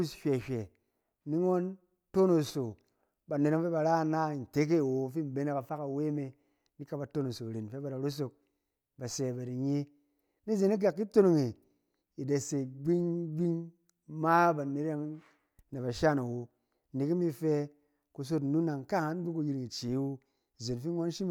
hwɛ-hwɛ ni nghɔn tɔnɔsɔ ba net yɔng fɛ bar a ina intek e awo fi in be n aka fa kawe me, ni ikaba tonoso iren fɛ ba da nosok ba dise ba di nyɛ ni izen ikak ki itonong e ida set gbing-gbing ma banet e yɔng na ba shan awo. Nek imi fɛ kusot nnunang ka ngbaan bi kayiring ie wu, izen fi nghɔn shim